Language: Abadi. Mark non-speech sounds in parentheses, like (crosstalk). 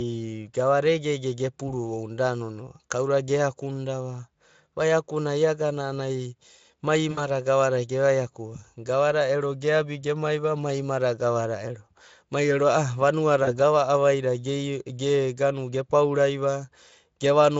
Isa'i gavada egege gepuruva ounanai da nonoa kauda geakunda va, vaiakunai iagana a'ana mai imada gavada ge vaiaku va. Gavada ero geabi gemai va mai imada gavada ero, mai ero a'a vanua da gava avaidada gei u ge (hesitation) ge pauraiva geva